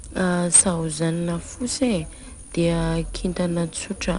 a saozanina fotsy e, de kintana tsotra a.